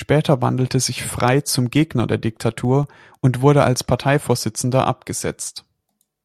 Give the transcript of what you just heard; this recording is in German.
Später wandelte sich Frei zum Gegner der Diktatur und wurde als Parteivorsitzender abgesetzt.